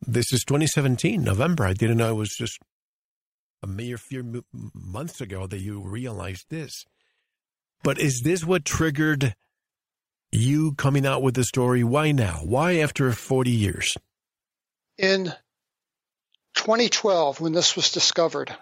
This is 2017, November. I didn't know it was just a mere few months ago that you realized this. But is this what triggered you coming out with the story? Why now? Why after 40 years? In 2012, when this was discovered,